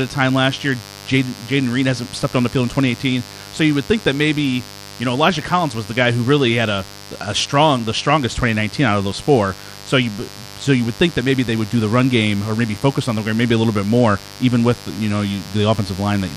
of time last year. Jayden Jayden Reed hasn't stepped on the field in 2018, so you would think that maybe you know Elijah Collins was the guy who really had a a strong the strongest 2019 out of those four. So you so you would think that maybe they would do the run game or maybe focus on the game maybe a little bit more, even with you know you, the offensive line that,